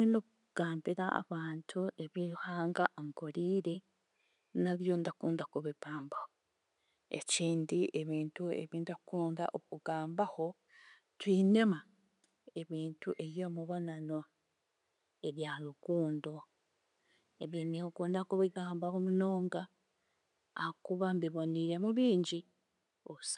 n'okugambira abantu ebi Ruhanga ankoriire, nabyo ndakunda kubigambaho. Ekindi ebintu ebindakunda okugambaho, twinema ebintu eby'omubonano, ebya rukundo, ebyo ninkunda kubigambaho munonga, ahaakuba mbiboniiremu bingi;